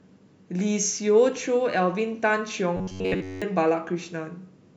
Lee Siew Choh Alvin Tan Cheong Kheng and Vivian Balakrishnan